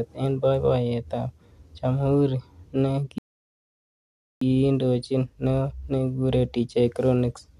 eng boiboyet ab Jamhurinekiindojin neo nekekure Dj kronixx.